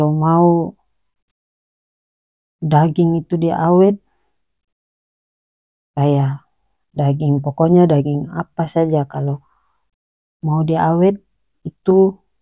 mau daging itu dia awet kaya daging pokoknya daging apa saja kalo mau dia awet itu